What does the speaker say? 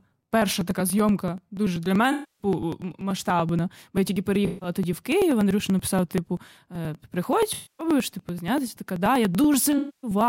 перша така зйомка дуже для мене, типу, масштабна. Бо я тільки переїхала тоді в Київ. Андрюша написав: типу, «Е, приходь, попробуєш, типу, знятися. Така, да, я дуже сильно хвилювалася.